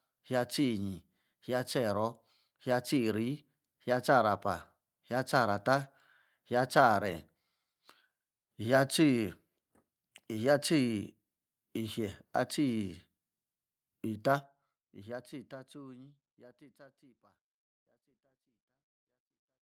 ishie atcheinyi ishie atchor ero eshie atcheiri, ishie atcharapa ishie atcha arata ishie atcharanyi ishie atchei ishie atcgi ishie atchei eta ishie atchei ta atchonyi ishie atchei ta atcheipa ishie a'etcheita atcheta ishie atchei ta